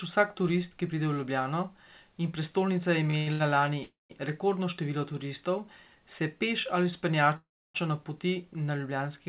vsak turist, ki pride v Ljubljano, in prestolnica je imela lani rekordno število turistov, se peš ali z vzpenjačo napoti na Ljubljanski